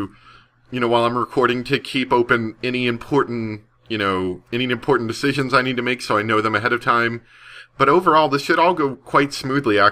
you know, while I'm recording to keep open any important you know any important decisions I need to make so I know them ahead of time. But overall, this should all go quite smoothly.